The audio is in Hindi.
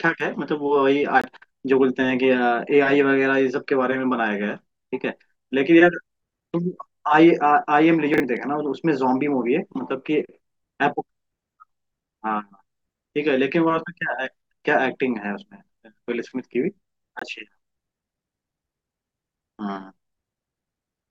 ठाक है मतलब वो वही आज जो बोलते हैं कि ए आई वगैरह ये सब के बारे में बनाया गया है ठीक है लेकिन यार तुम आई आई एम लेजेंड देखा ना तो उसमें जॉम्बी मूवी है मतलब कि एप हाँ हाँ, ठीक है लेकिन वो उसमें क्या क्या एक्टिंग है उसमें विल स्मिथ की भी अच्छी है। हाँ